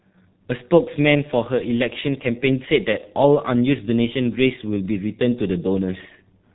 a spokesman for her election campaign said that all unused donation raised will be returned to the donors